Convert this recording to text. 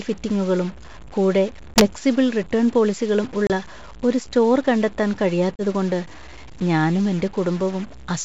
ഫിറ്റിംഗുകളും കൂടെ flexible return പോളിസികളും ഉള്ള ഒരു സ്റ്റോർ കണ്ടെത്താൻ കഴിയാത്തതുകൊണ്ട് ഞാനും എന്‍റെ കുടുംബവും